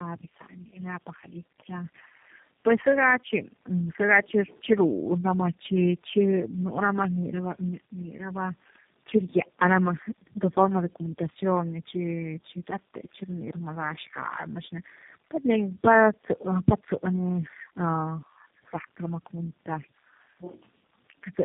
aves zá ni, ra pajarit ra, pues ze’ga chi, zega chi-chi run rama chi-chi nurama rni ra’va, rni-rni ra’va chi rgya rama th forma de comunicación ni chi-chi rathe chi runib rama xga ra’ma pat ni, pat zë–pat zë ni rac rama comunicar zë